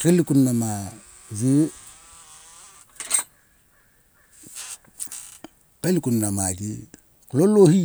kaelik kun mnam a ye. Kaelik kun mnam a ye. klol o hi.